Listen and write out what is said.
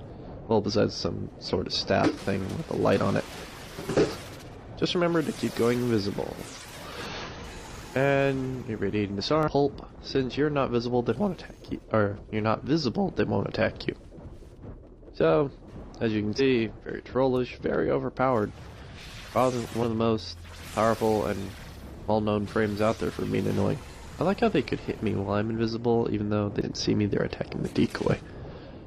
Well, besides some sort of staff thing with a light on it. Just remember to keep going invisible. And irradiating disarm makes them want to beat each other to a pulp. Since you're not visible, they won't attack you. Or, you're not visible, they won't attack you. So, as you can see, very trollish, very overpowered. Probably one of the most powerful and well-known frames out there for being annoying. I like how they could hit me while I'm invisible, even though they didn't see me, they're attacking the decoy.